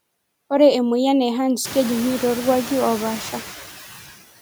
Ore emoyian e (HERNS)kejungi torkwaki opasha.